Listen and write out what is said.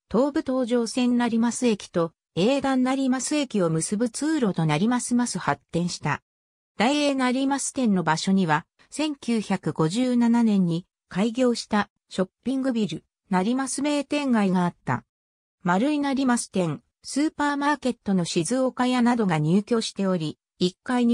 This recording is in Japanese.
東武東上線成増駅と英断成増駅を結ぶ通路となりますます発展した。大英成増店の場所には、1957年に開業したショッピングビル、成増名店街があった。丸い成増店、スーパーマーケットの静岡屋などが入居しており、1階